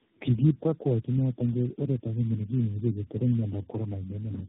kikiip kokwout inoton koig oret agenge negimuche keteren miondap Corona en emonoton.